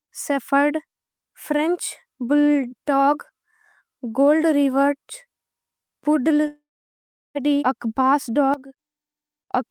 Shepherd French. Bull dog, gold रीवर्च, पुडल, एड़ी, अकपास डौग।